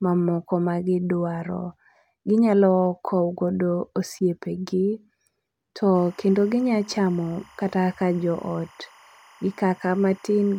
mamoko magidwaro. Ginyalo kowo godo osiegi. To kendo ginyalo chamo kata kaka joot gikawo akawa matin gitedo, gichamo. To